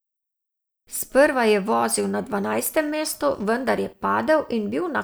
Sprva je vozil na dvanajstem mestu, vendar je padel in bil na